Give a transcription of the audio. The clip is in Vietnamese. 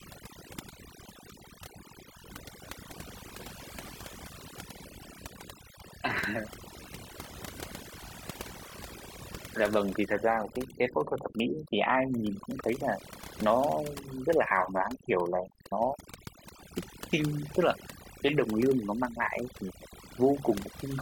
Dạ vâng, thì thật ra là cái cái phẫu thuật thẩm mỹ thì ai nhìn cũng thấy là nó rất là hào nhoáng kiểu là nó kinh tức là cái đồng lương nó mang lại ấy thì vô cùng kinh